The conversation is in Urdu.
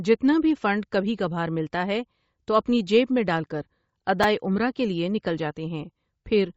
جتنا بھی فنڈ کبھی کبھار ملتا ہے تو اپنی جیب میں ڈال کر ادائے عمرہ کیلئے نکل جاتے ہیں پھر